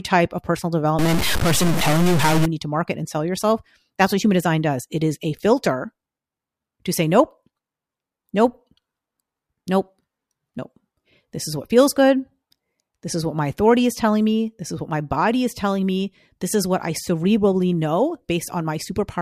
type of personal development person telling you how you need to market and sell yourself. That's what human design does. It is a filter to say nope, nope, nope, nope. This is what feels good. This is what my authority is telling me. This is what my body is telling me. This is what I cerebrally know based on my superpowers